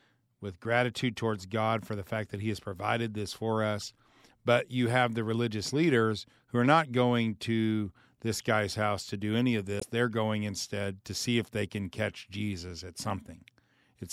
with gratitude towards God for the fact that He has provided this for us. But you have the religious leaders who are not going to this guy's house to do any of this. They're going instead to see if they can catch Jesus at something. It